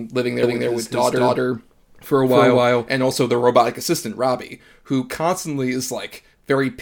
living there with his daughter for a while, and also the robotic assistant Robbie, who constantly is like very